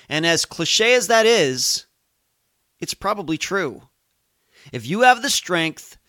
And as cliche as that is, it's probably true. If you have the strength